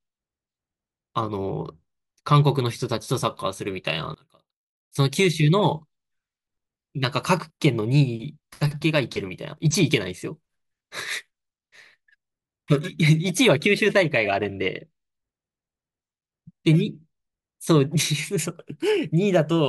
あの、韓国の人たちとサッカーするみたいな、なんか、その九州の、なんか各県の2位だけが行けるみたいな。1位行けないんですよ。そい1位は九州大会があるんで、で、に、そう、2位だと、